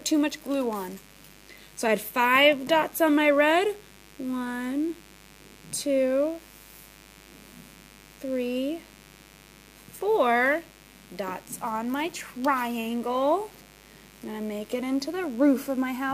too much glue on. So I had five dots on my red. One, two, three, four dots on my triangle. I'm going to make it into the roof of my house.